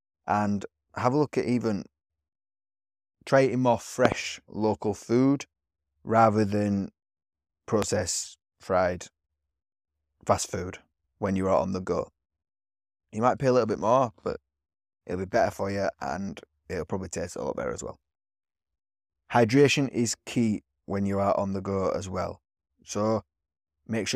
and have a look at even trying more fresh local food rather than processed, fried, fast food when you are on the go. You might pay a little bit more, but it'll be better for you and it'll probably taste a lot better as well. Hydration is key when you are on the go as well. So make sure